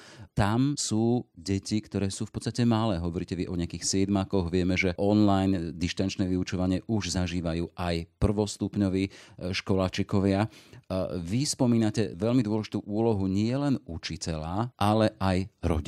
tam sú deti, ktoré sú v podstate malé. Hovoríte vy o nejakých siedmakoch, vieme, že online dištančné vyučovanie už zažívajú aj prvostupňoví e, škola Kováčikovia, e, vy spomínate veľmi dôležitú úlohu nielen učiteľa, ale aj